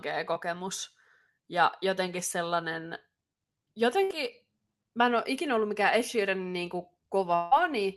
kokemus. Ja jotenkin sellainen, jotenkin, mä en ole ikinä ollut mikään Eshiren niin kuin kova fani,